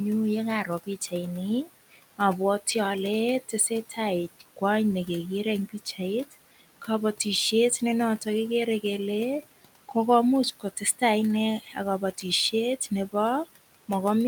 yekaro pitchaini abwati ale tese tai kwony nekekere eng' pitchait kabatishet nenoto kekere kele muuch kotestai ine ak kabatishet nebo mokomik